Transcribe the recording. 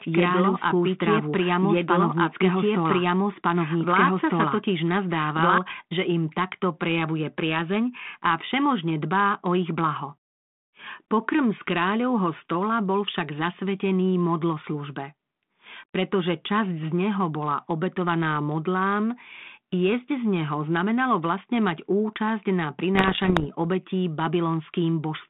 kráľovskú stravu, jedlo a pitie priamo z panovníckého stola. Vládca sa totiž nazdával, že im takto prejavuje priazeň a všemožne dbá o ich blaho. Pokrm z kráľovho stola bol však zasvetený modloslužbe. Pretože časť z neho bola obetovaná modlám, jesť z neho znamenalo vlastne mať účasť na prinášaní obetí babylonským